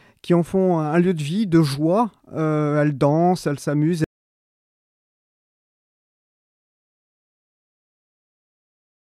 qui en font un lieu de vie, de joie. Elles euh, elle danse, elle s'amuse,